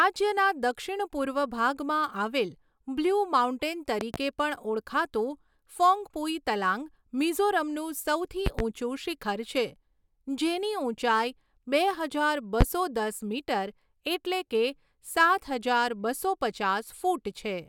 રાજ્યના દક્ષિણ પૂર્વ ભાગમાં આવેલ બ્લુ માઉન્ટેન તરીકે પણ ઓળખાતું ફૌંગપુઈ તલાંગ, મિઝોરમનું સૌથી ઊંચું શિખર છે, જેની ઊંચાઈ બે હજાર બસો દસ મીટર એટલે કે સાત હજાર બસો પચાસ ફૂટ છે.